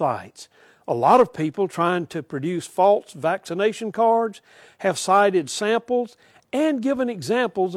websites. A lot of people trying to produce false vaccination cards have cited samples and given examples